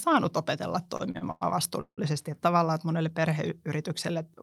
saanut opetella toimimaan vastuullisesti. Että tavallaan, että monelle perheyritykselle